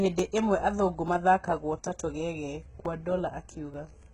hĩndĩ imwe athũngũ mathakagwo ta tũgege’’ Kuardiola akauga